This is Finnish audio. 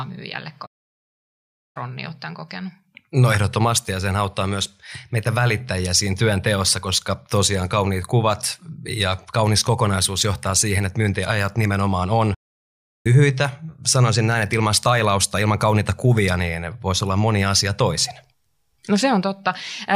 myyjälle Ronni oot tämän kokenut? No ehdottomasti ja sen auttaa myös meitä välittäjiä siinä teossa, koska tosiaan kauniit kuvat ja kaunis kokonaisuus johtaa siihen, että myyntiajat nimenomaan on lyhyitä. Sanoisin näin, että ilman stailausta, ilman kauniita kuvia, niin voisi olla moni asia toisin. No se on totta.